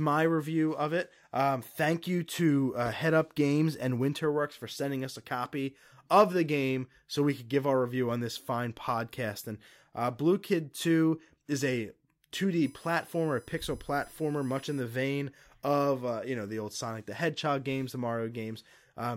my review of it. Um, thank you to uh, Headup Games and Winterworks for sending us a copy of the game so we could give our review on this fine podcast. And uh, Blue Kid 2 is a 2D platformer, a pixel platformer, much in the vein of uh, you know the old Sonic the Hedgehog games, the Mario games. Um,